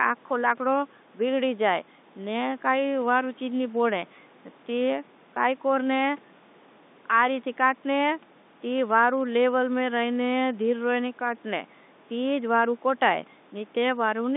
बिगडी जाए। ने काई वारू चीज़ नी बोड़े ती काई कोर ने आरी थी। काटने ती वारू लेवल में रहने धीरे रहने काटने। ती ज़वारू कोटाई नि ते वारू